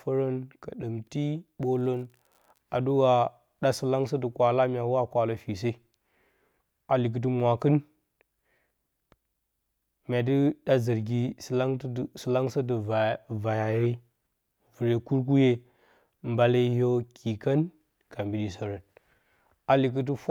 koɗəmti, bələn adɨ wa ɗa st-langsati kwala-mya wa kwalə-fise. A likɨti mwakin myadɨ ɗa zərgi sɨ-langsətɨ sɨ-langsətɨ va- vayaye, vire kurkurye mbale yo kikon ka mbibpisərə a likɨtɨ